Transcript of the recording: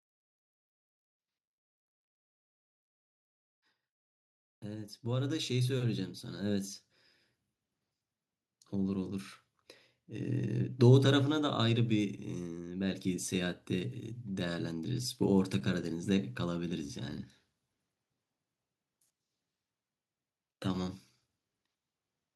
evet. Bu arada şey söyleyeceğim sana. Evet. Olur olur. Ee, doğu tarafına da ayrı bir ee, belki seyahatte değerlendiririz. Bu Orta Karadeniz'de kalabiliriz yani. Tamam.